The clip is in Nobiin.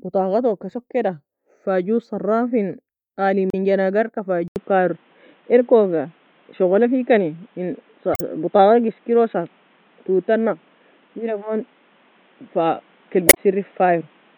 بطاقة touka sokeda fa go صراف الي en agarka kar elkoga shogola fekani en بطاقة ga eskirosa tou tana wida gon fa كلمة السر fayir